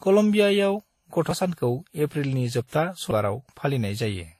क'लम्बियायाव, गथ'सा सानखौ एप्रिलनि जोबथा सनिबाराव फालिनाय जायो।